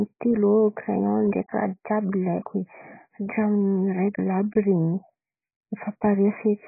stilô, kraion ndraiky raha jiàby ilaiko in̈y, hatramin'n̈y regla àby ren̈y defa pare feky